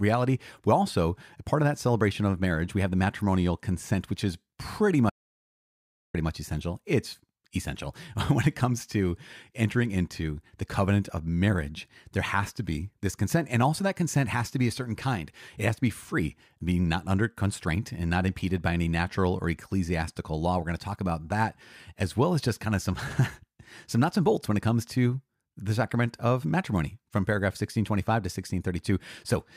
reality. We also, part of that celebration of marriage, we have the matrimonial consent, which is pretty much pretty much essential, it's essential. when it comes to entering into the covenant of marriage, there has to be this consent. And also, that consent has to be a certain kind. It has to be free, being not under constraint and not impeded by any natural or ecclesiastical law. We're going to talk about that, as well as just kind of some. some nuts and bolts when it comes to the sacrament of matrimony from paragraph 1625 to 1632. So,